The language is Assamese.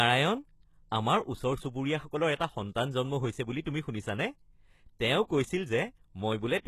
নাৰায়ণ, আমাৰ ওচৰ চুবুৰীয়াসকলৰ এটা সন্তান জন্ম হৈছে বুলি তুমি শুনিছানে? তেওঁ কৈছিল যে মই বোলে